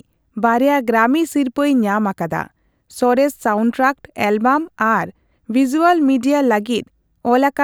ᱵᱟᱨᱭᱟ ᱜᱨᱟᱢᱤ ᱥᱤᱨᱯᱟᱹᱭ ᱧᱟᱢ ᱟᱠᱟᱫᱟ ᱥᱚᱨᱮᱥ ᱥᱟᱣᱩᱱᱰᱴᱨᱟᱠ ᱮᱞᱵᱟᱢ ᱟᱨ ᱵᱷᱤᱡᱩᱣᱟᱞ ᱢᱤᱰᱤᱭᱟ ᱞᱟᱹᱜᱤᱫ ᱚᱞ ᱟᱠᱟᱱ